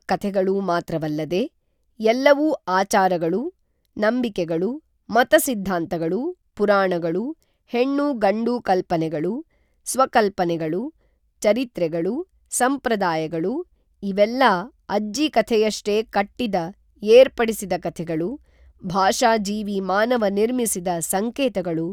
ಕಥೆಗಳು ಮಾತ್ರವಲ್ಲದೆ, ಎಲ್ಲವೂ ಆಚಾರಗಳು, ನಂಬಿಕೆಗಳು, ಮತಸಿದ್ಧಾಂತಗಳು, ಪುರಾಣಗಳು, ಹೆಣ್ಣು-ಗಂಡು ಕಲ್ಪನೆಗಳು, ಸ್ವಕಲ್ಪನೆಗಳು, ಚರಿತ್ರೆಗಳು, ಸಂಪ್ರದಾಯಗಳು-ಇವೆಲ್ಲಾ ಅಜ್ಜಿಕಥೆಯಷ್ಟೇ ಕಟ್ಟಿದ, ಏರ್ಪಡಿಸಿದ ಕಥೆಗಳು, ಭಾಷಾಜೀವಿ ಮಾನವ ನಿರ್ಮಿಸಿದ ಸಂಕೇತಗಳು,